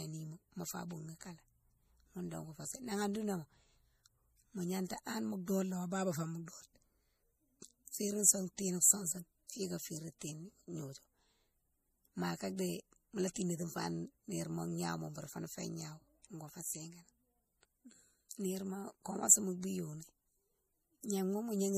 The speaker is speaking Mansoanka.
nima mo fa boughoune kalé ghounne doung fé séne. Na an dounama mo gnata ha mo dode na lo, ababa fé mo dode féri son tiné sousoune fi ka férine tiné gnodiou, ma ka di mola tignatine fane nire ma gnawouma bourou foune fé gnawouma go fé singane. Nire ma koumasima bi yoni gnama mo